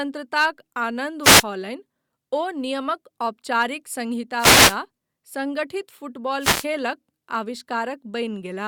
स्वतन्त्रताक आनन्द उठौलनि ओ नियमक औपचारिक सन्हिता बना संगठित फुटबॉल खेलक आविष्कारक बनि गेलाह।